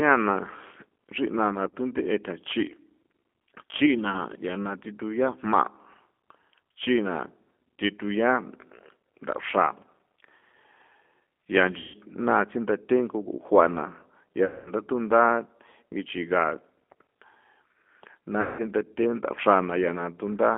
na nchrina ña thunde'e nthachi' na na ya thituya jma' chi' na thi thuya nthaxra ncha nchin na tengu jua na ncha tha thuntha inchin nga na thinthate nthaxra ya na ya na thuntha